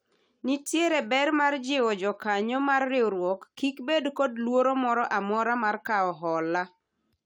nitiere ber mar jiwo jokanyo mar riwruok kik bed kod luoro moro amora mar kawo hola